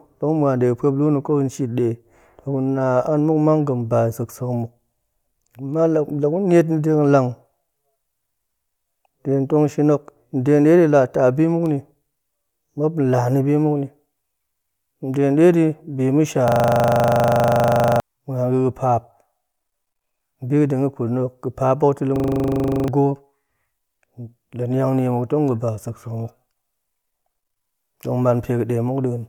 tong muan de ga̱ pa̱pluna̱ ko shit dei to ga̱na an muk mang ga̱ba seksek muk ama lagu niat ni dega̱ lang de tong shino de dedi la ta bimuk ni ma̱p la ni bi muk ni de dedi bi ma̱ shar muan ga̱ga̱ paap ga̱bi ga̱din ga̱ kutni ga̱ paap hok la go la niang niemuk tong ga̱ ba seksek muk tong man pega̱ de muk ndin,